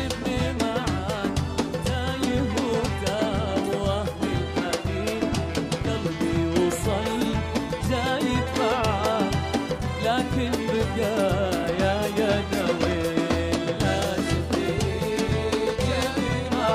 حبك يا يا يا